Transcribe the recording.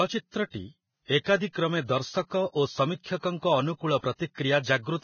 ଚଳଚ୍ଚିତ୍ରଟି ଏକାଦିକ୍ରମେ ଦର୍ଶକ ଓ ସମୀକ୍ଷକଙ୍କ ଅନୁକୂଳ ପ୍ରତିକ୍ରିୟା ଜାଗୃତ